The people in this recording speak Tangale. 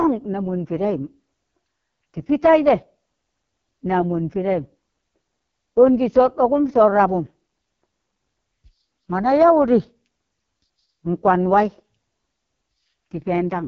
kọm na mọn pịdẹịm, tị pịtẹịzẹ na mụn pịdẹịm, ọnzị sọr ɗọgụm sọr rabụm, mọna ya wụdị nkwanwaị tị npẹndan